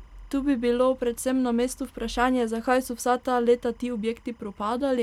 Tu bi bilo predvsem na mestu vprašanje zakaj so vsa ta leta ti objekti propadali?